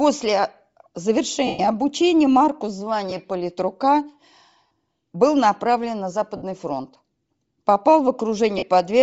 После завершения обучения Марку звание политрука был направлен на Западный фронт. Попал в окружение под